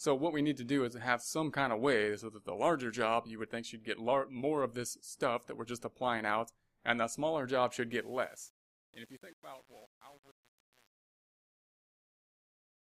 So what we need to do is have some kind of way so that the larger job, you would think, should get more of this stuff that we're just applying out, and the smaller job should get less. And if you think about, well, how would we do that? We might use some kind of